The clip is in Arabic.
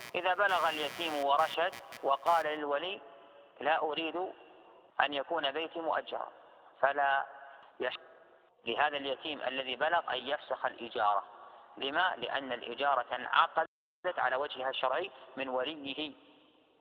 إذا بلغ اليتيم ورشد وقال للولي لا أريد أن يكون بيتي مؤجرا فلا يحق لهذا اليتيم الذي بلغ أن يفسخ الإجارة لما؟ لأن الإجارة انعقدت على وجهها الشرعي من وليه